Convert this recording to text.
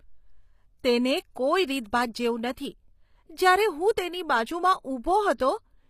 તેને કોઈ રીતભાત જેવું નથી. જ્યારે હું તેની બાજુમાં ઊભો હતો,